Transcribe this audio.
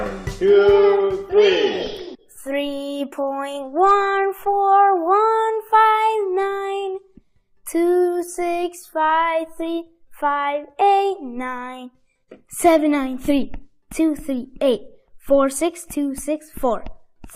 two, three. Three point one four one five nine two six five three five eight nine seven nine three two three eight four six two six four